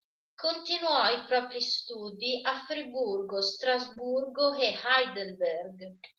Continuò i propri studi a Friburgo, Strasburgo e Heidelberg.